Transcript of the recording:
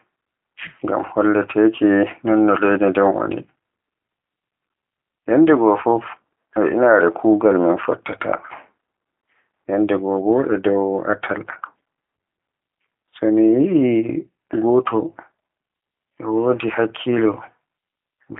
ngam halloke non no leydi ndin woni. Yandego fuf e inaare kuugal min fottata, yandego bo e dow atal. So mi yi'i goto e wodi hakkilo mi